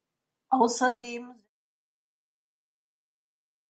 Außerdem setzte sich Zahn stark für den Fußball